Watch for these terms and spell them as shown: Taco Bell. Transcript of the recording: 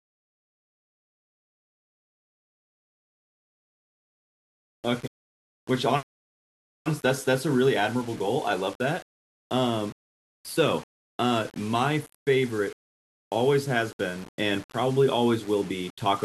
Okay. Which honest, that's that's a really admirable goal. I love that. Um, so uh, my favorite always has been and probably always will be Taco